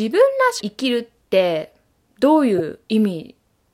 自分ら生きるってどういう意味